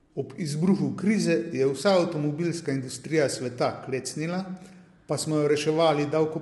Ob izbruhu krize je vsa avtomobilska industrija sveta klecnila, pa smo jo reševali